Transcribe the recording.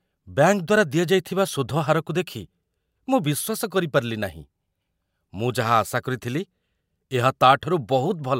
Bank ଦ୍ୱାରା ଦିଆଯାଇଥିବା ସୁଧ ହାରକୁ ଦେଖି ମୁଁ ବିଶ୍ୱାସ କରିପାରିଲି ନାହିଁ! ମୁଁ ଯାହା ଆଶା କରିଥିଲି ଏହା ତା'ଠାରୁ ବହୁତ